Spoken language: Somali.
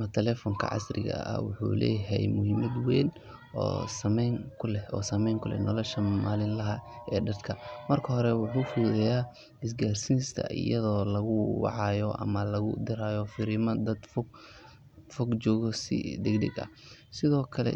telefonka casriiga aah wuxu leyahay muhiimad weyn oo sameyn kuleh oo sameyn kuleh nolosha maliin laha ee dadka marka hoore wuxu fududeya isgaarsinta iyado laguu wacayo ama laguu diraayo fariima dad foog foog joogo sii dagdaag aah. sidokale